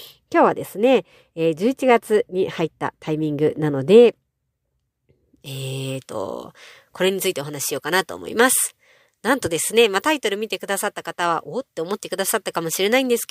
今日はですね、えー、11月に入ったタイミングなので、えっ、ー、と、これについてお話ししようかなと思います。なんとですね、まあ、タイトル見てくださった方はおおって思ってくださったかもしれないんですけ